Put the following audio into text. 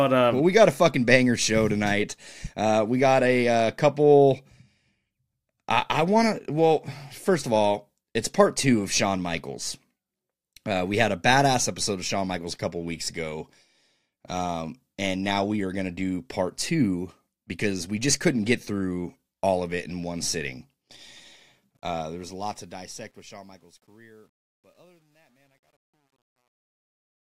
um, well, we got a fucking banger show tonight. Uh, we got a, a uh, couple I, I want to, well, first of all, it's part two of Shawn Michaels. Uh, we had a badass episode of Shawn Michaels a couple weeks ago. Um, and now we are going to do part two because we just couldn't get through all of it in one sitting. Uh, there's a lot to dissect with Shawn Michaels' career. But other than that, man, I got a cool little topic that I'm going to be bringing